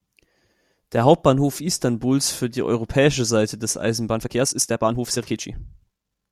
Der Hauptbahnhof Istanbuls für die europäische Seite des Eisenbahnverkehrs ist der Bahnhof Sirkeci.